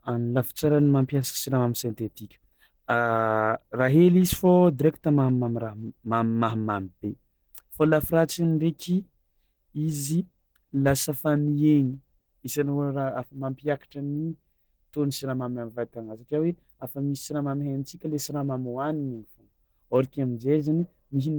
A ny lafy tsaran'ny mampiasa siramamy sentetika raha hely izy fao direkta mahamamy raha m- ma- mahamamy be fao lafy ratsiny ndraiky izy lasa famihegny isan'ny hoe raha afa-mampiakatra ny taux-n'ny siramamy am'vatagna satria hoe afa misy siramamy haintsika le siramamy hohanigny igny foagna or ke amin-jay zany mihinagna